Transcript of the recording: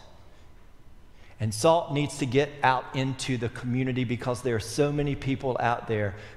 And salt needs to get out into the community because there are so many people out there